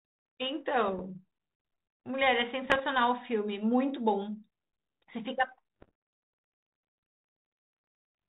Então, mulher, é sensacional o filme, muito bom. Você fica,